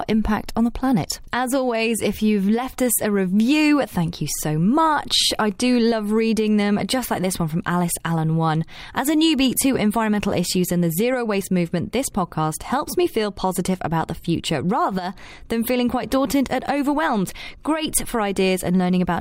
impact on the planet. As always, if you've left us a review, thank you so much. I do love reading them, just like this one from Alice Allen 1. As a newbie to environmental issues and the zero waste movement, this podcast helps me feel positive about the future rather than feeling quite daunted and overwhelmed. Great for ideas and learning about